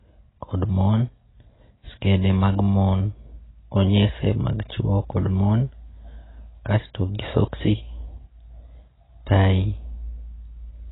kod mon, skede mag mon, onyese mag chuo kod mon kasto gi soksi, tai